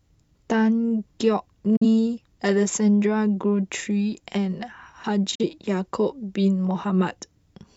Tan Yeok Nee Alexander Guthrie and Haji Ya'Acob bin Mohamed